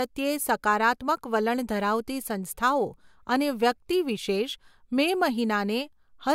પ્રત્યે સકારાત્મક વલણ ધરાવતી સંસ્થાઓ અને વ્યક્તિ વિશેષ મે મહિનાને